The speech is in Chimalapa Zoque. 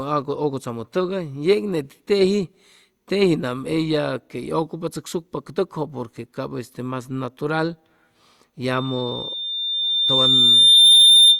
ʉcʉtzamʉ tʉgay yeg net teji teji nam ella quey ʉcupachʉcsucpa tʉkjʉ porque cap mas natural yamʉ tʉn